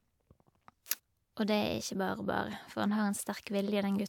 Og det er ikke bare bare, for han har en sterk vilje, den